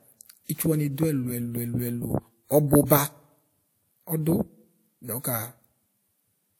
ltsʋ wann dʋ ɛlʋ ɛlʋ ɛlʋ ɛlʋ ɔdʋba ɔdi dɔkoa